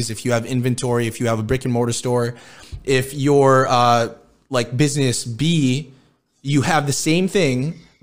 if you have inventory, if you have a brick and mortar store, if your uh, like business B, you have the same thing,